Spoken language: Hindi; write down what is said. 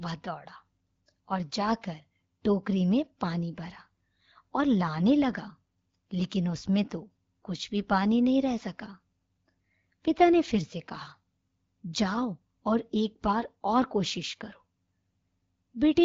वह दौड़ा और जाकर टोकरी में पानी भरा और लाने लगा लेकिन उसमें तो कुछ भी पानी नहीं रह सका पिता ने फिर से कहा जाओ और एक बार और कोशिश करो बेटे